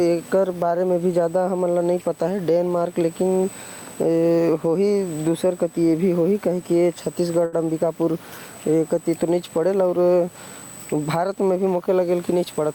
के बारे मे मोके कुछ पता नही हवे। की वहा का करथे अउ का नही करथे। वहा के लोग मन शायद अंग्रेज़ी